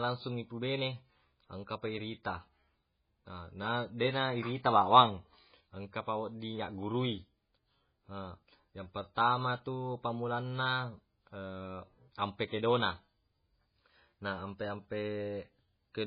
nalansung ipubene engkapa irita, na- na dena irita bawang engkapa wedding yaggurui. He yang pertama tu pammulanna ampe kedona na ampe-ampe